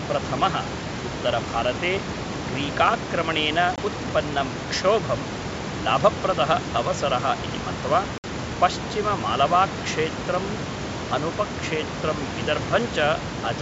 प्रथमः, उत्तरभारते ग्रीकाक्रमणेन उत्पन्नं क्षोभम्, लाभप्रदः अवसरः इति मत्वा पश्चिममालवाक्षेत्रं, अनुपक्षेत्रं विदर्भं च